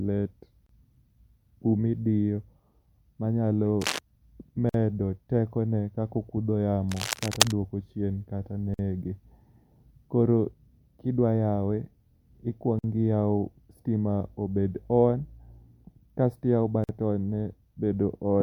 regulate kumidiyo manyalo medo tekone kakokudho yamo kata duoko chien kata nege. Koro kidwa yawe, ikuong iyao stima obed on, kasto iyaw [c]button ne bedo on